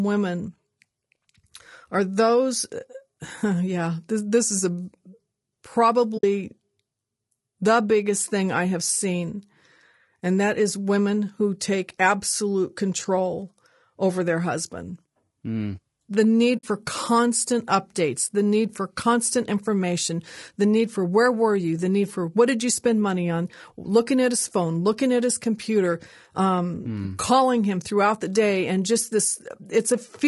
women are those yeah this, this is a probably the biggest thing i have seen and that is women who take absolute control over their husband mm. the need for constant updates the need for constant information the need for where were you the need for what did you spend money on looking at his phone looking at his computer um, mm. calling him throughout the day and just this it's a